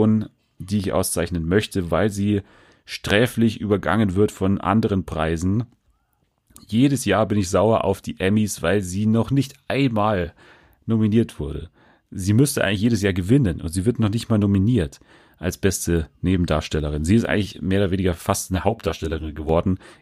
die ich auszeichnen möchte, weil sie sträflich übergangen wird von anderen Preisen. Jedes Jahr bin ich sauer auf die Emmys, weil sie noch nicht einmal nominiert wurde. Sie müsste eigentlich jedes Jahr gewinnen und sie wird noch nicht mal nominiert als beste Nebendarstellerin. Sie ist eigentlich mehr oder weniger fast eine Hauptdarstellerin geworden